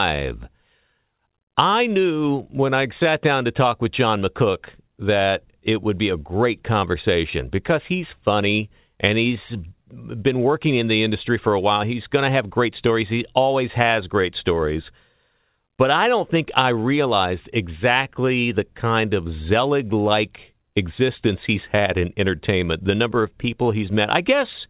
five. I knew when I sat down to talk with John McCook that it would be a great conversation because he's funny and he's been working in the industry for a while. He's going to have great stories. He always has great stories. But I don't think I realized exactly the kind of Zelig like existence he's had in entertainment, the number of people he's met. I guess